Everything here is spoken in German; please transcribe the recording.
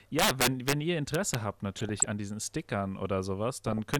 ja, wenn, wenn ihr Interesse habt natürlich an diesen Stickern oder sowas, dann könnt